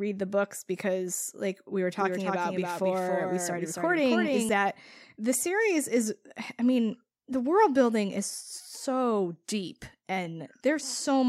the books because, like we were talking about before we started recording, is that the series is, I mean, the world building is so deep and there's so